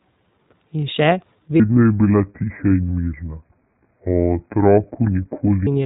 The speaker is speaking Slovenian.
In še: "Vedno je bila tiha in mirna, o otroku nikoli ni